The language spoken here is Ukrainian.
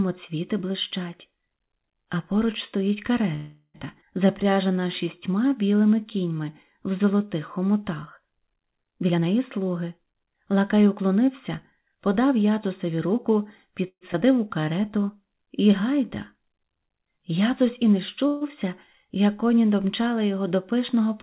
самоцвіти блищать. А поруч стоїть карета, запряжена шістьма білими кіньми в золотих хомутах. Біля неї слуги. Лакай уклонився, подав яцусові руку, підсадив у карету і гайда. Я зось і не щувся, як коні домчали його до пишного